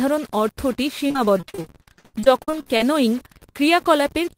সাধারণ অর্থটি সীমাবদ্ধ, যখন ক্যানোয়িং ক্রিয়াকলাপের